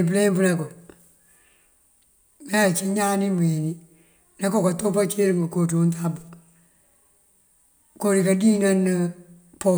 pëleempëna pël nda ací ñaan ní mee noko kantopacir ngënko ţí untab noko dí kandilan pá